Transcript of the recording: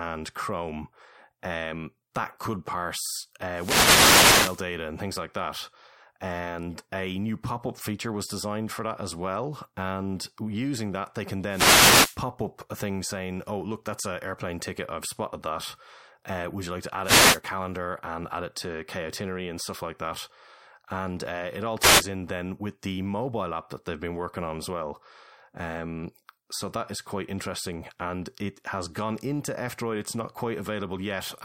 and Chrome, um, that could parse uh, website, email data, and things like that. And a new pop-up feature was designed for that as well. And using that, they can then pop up a thing saying, "Oh, look, that's an airplane ticket. I've spotted that. Uh, would you like to add it to your calendar and add it to KItinerary and stuff like that?" And uh, it all ties in then with the mobile app that they've been working on as well. Um, so that is quite interesting. And it has gone into F-Droid. It's not quite available yet.